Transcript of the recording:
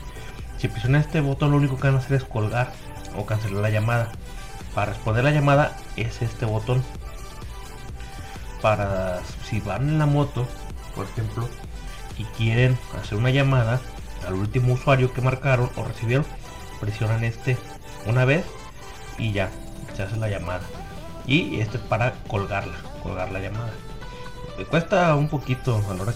Si presionan este botón, lo único que van a hacer es colgar o cancelar la llamada. Para responder la llamada es este botón. Para si van en la moto, por ejemplo, y quieren hacer una llamada al último usuario que marcaron o recibieron, presionan este una vez y ya se hace la llamada. Y este es para colgarla, colgar la llamada. cuesta un poquito a la hora